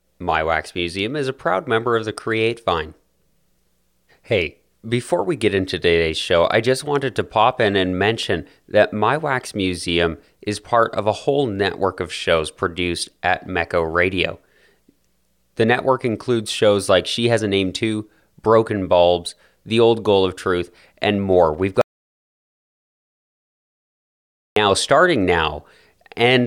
My Wax Museum is a proud member of the Create Vine. Hey, before we get into today's show, I just wanted to pop in and mention that My Wax Museum is part of a whole network of shows produced at Mecho Radio. The network includes shows like She Has a Name Too, Broken Bulbs, The Old Goal of Truth, and more. We've got now, starting now, and